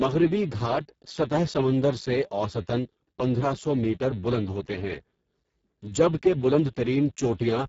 مغربی گھاٹ سطح سمندر سے اوسطاً پندرہ سو میٹر بلند ہوتے ہیں جب کہ بلند ترین چوٹیاں